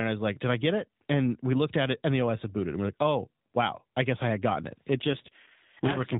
and I was like, "Did I get it?" And we looked at it, and the OS had booted, and we're like, "Oh, wow! I guess I had gotten it." It just we as, were